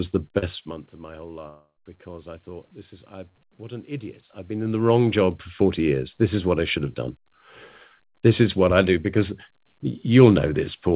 was the best month of my whole life because I thought, this is, I, what an idiot. I've been in the wrong job for 40 years. This is what I should have done this is what I do because you'll know this, Paul,